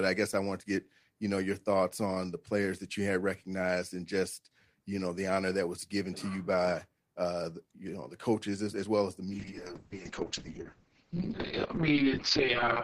I guess I want to get you know your thoughts on the players that you had recognized and just you know the honor that was given to you by uh, you know the coaches as, as well as the media being coach of the year. Mm, uh, I mean, it's a. Uh,